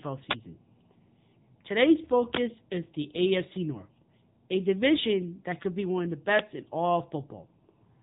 season. Today's focus is the AFC North, a division that could be one of the best in all football.